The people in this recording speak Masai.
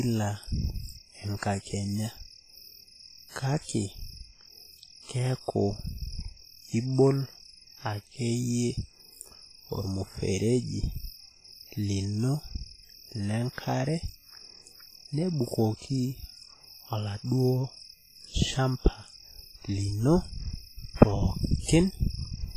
enkakenya. Kake, keeku ibol akeyie ormufereji lino lenkare, nibukoki oladuo shamba lino pookin